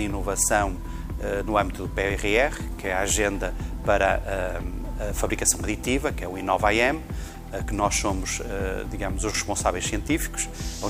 inovação uh, no âmbito do PRR, que é a agenda para uh, a fabricação aditiva, que é o InovaIM, que nós somos, eh, digamos, os responsáveis científicos. A